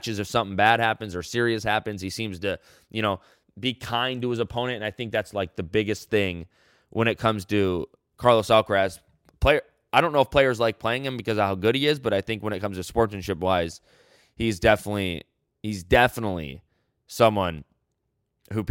if something bad happens or serious happens. He seems to, you know, be kind to his opponent. And I think that's like the biggest thing when it comes to Carlos Alcaraz. Player, I don't know if players like playing him because of how good he is, but I think when it comes to sportsmanship wise, he's definitely he's definitely someone who